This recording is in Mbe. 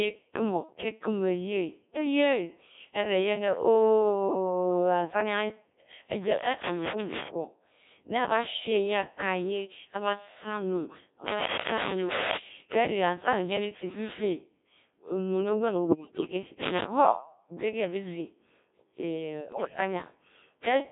eyeh kumoh keh kumo yie eeyeh! ereh yie neh ooo! baansan yie edem, asaonun kun gwugwor. Neh abaa shie ye, akaye! abaa san onun, abaa san onun keh reh ansan rijien ritsi ififeh omoni ogwen ogwe jie keh eneh huh! béh keh bi zi eeh ansan yen. Keh